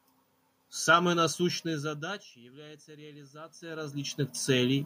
Самой насущной задачей является реализация различных целей